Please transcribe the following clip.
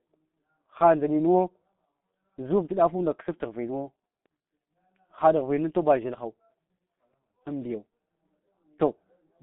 handzidinuwu zubt dafunda kusf tughuvinuwo had ghuving untoba shúhawo amdiyau toh